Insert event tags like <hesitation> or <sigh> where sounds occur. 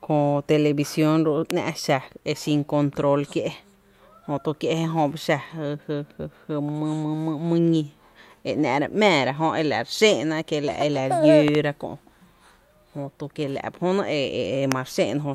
tele visión ro’ ‘ná’ xa e xin control kié’, Jöto kie’ ne jö ba xa jy <hesitation> jy jy my ñi e ‘ná’ re ‘mⱥⱥ ra jö kie la re xé’na e la <noise> re llǿǿ ra kö’ jötu kie la’ ba jö e e ma re xé’na